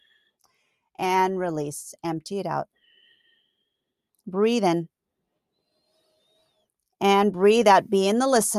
and release. Empty it out. Breathe in. And breathe out. Be in the